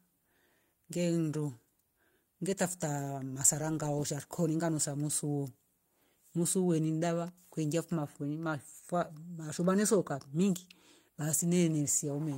ngesengetra masara ngaosha rikoni nganusa muusu wo ukeengia fo mafueni ni dawa mashoma mesooka meengi evenesia o meni.